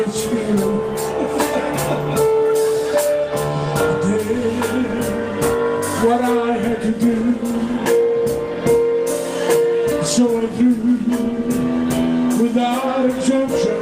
I did what I had to do so I do